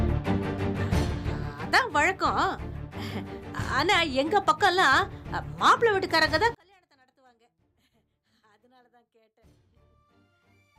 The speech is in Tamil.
அதான் வழக்கம் ஆனா எங்க பக்கம்லாம் மாப்பிள்ளை வீட்டுக்காரங்க தான் கல்யாணத்தை நடத்துவாங்க அதனால தான் கேட்டேன்